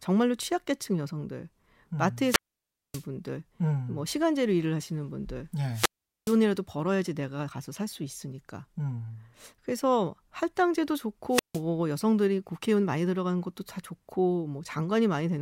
정말로 취약계층 여성들. 음. 마트에서 분들, 음. 뭐 시간제로 일을 하시는 분들, 예. 돈이라도 벌어야지 내가 가서 살 수 있으니까. 음. 그래서 할당제도 좋고, 뭐 여성들이 국회의원 많이 들어가는 것도 다 좋고, 뭐 장관이 많이 되는